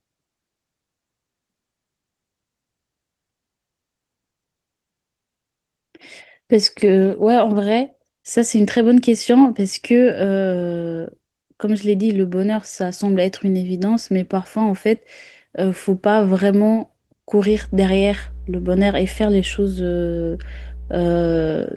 Parce que, ouais, en vrai, ça c'est une très bonne question parce que, euh, comme je l'ai dit, le bonheur, ça semble être une évidence, mais parfois, en fait, euh, faut pas vraiment courir derrière le bonheur et faire les choses. euh, euh,